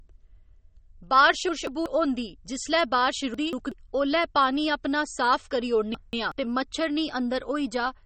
बारश बुरश होंदी जिसलै बारश रूकदी ओह्‌लै पानी अपना साफ करी औड़नेआं ते मच्छर नीं अंदर होई जा